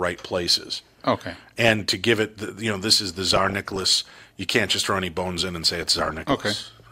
right places. Okay. And to give it, the, you know, this is the Tsar Nicholas you can't just throw any bones in and say it's Tsar Nicholas. Okay.